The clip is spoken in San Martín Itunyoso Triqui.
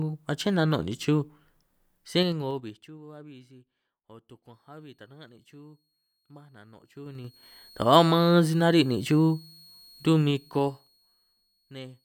aché nano' nìn chuj, sé 'ngo bìj chuj abi si o' tùkuànj abi taran' nìn' chuj manj, nànὸ' ni a' man si nari' nìn' chuj tumi koj nej,